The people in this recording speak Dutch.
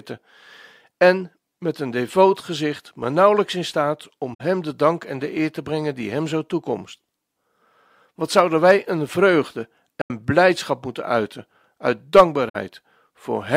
zitten en met een devoot gezicht, maar nauwelijks in staat om hem de dank en de eer te brengen die hem zo toekomst. Wat zouden wij een vreugde en blijdschap moeten uiten uit dankbaarheid voor